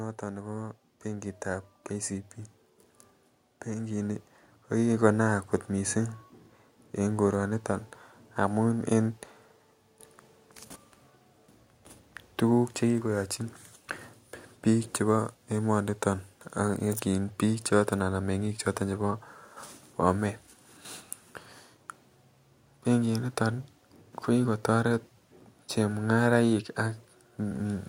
noton nebo benkit tab KCB. Benkit nii kokikonaak kot missing en koroniton amun en tukuk chekikoyochi bik chebo emoniton ak en bik anan mengik choton chebo Bomet, benkit niton kokikotoret chemungaraik ak